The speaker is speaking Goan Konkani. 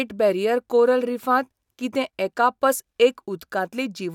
बॅरियर कोरल रिफांत कितें एकापस एक उदकांतली